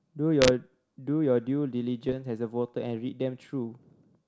do your do your due diligence as a voter and read them through